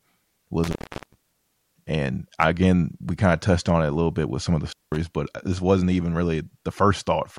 was And again, we kind of touched on it a little bit with some of the stories, but uh, this wasn't even really the first thought for